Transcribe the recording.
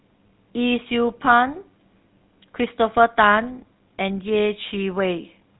Yee Siew Pun Christopher Tan and Yeh Chi Wei